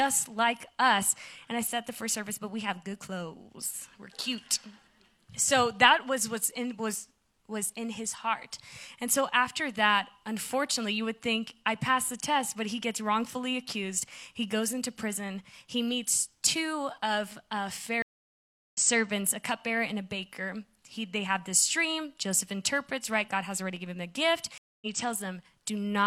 just like us. And I said the first service, but we have good clothes, we're cute. So that was what's in, was was in his heart. And so after that, unfortunately, you would think, I passed the test, but he gets wrongfully accused. He goes into prison. He meets two of uh, Pharaoh's servants, a cupbearer and a baker. He, they have this dream. Joseph interprets, right? God has already given him a gift. he tells them, do not